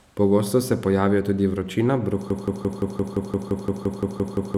Pogosto se pojavijo tudi vročina, bruhanje